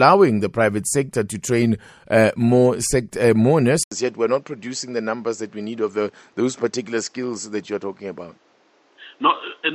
allowing the private sector to train uh, more sect- uh, more nurses, yet we're not producing the numbers that we need of the, those particular skills that you're talking about? Not, eh,